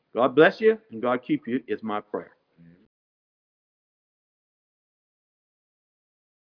God bless you and God keep you, is my prayer.